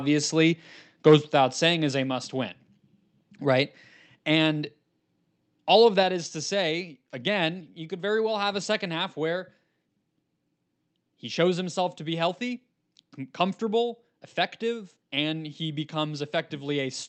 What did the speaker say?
obviously goes without saying is a must win, right? And all of that is to say, again, you could very well have a second half where he shows himself to be healthy comfortable, effective, and he becomes effectively a